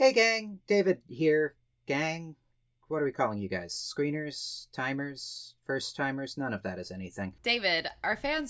Hey, gang. David here. Gang. What are we calling you guys? Screeners? Timers? First timers? None of that is anything. David, our fans